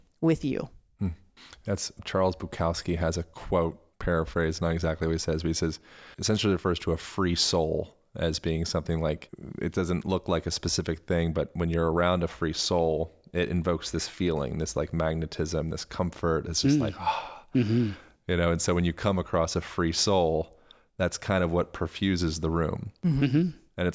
with you. Hmm. That's Charles Bukowski has a quote paraphrase, not exactly what he says, but he says essentially refers to a free soul as being something like it doesn't look like a specific thing, but when you're around a free soul, it invokes this feeling, this like magnetism, this comfort. It's just mm. like, oh. mm-hmm. you know, and so when you come across a free soul, that's kind of what perfuses the room. Mm-hmm. And it's